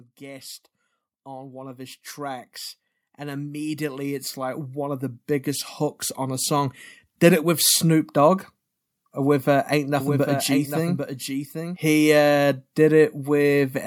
guest on one of his tracks and immediately it's like one of the biggest hooks on a song. Did it with Snoop Dogg uh, with uh, Ain't Nothing But a G thing. He uh, did it with